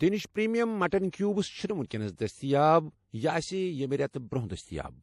Danish premium mutton cubes چھنہٕ وُکینَس دٔستِیاب، یہِ آسہِ ییٚٚمہِ رٮ۪تہٕ برونٛہہ دٔستِیاب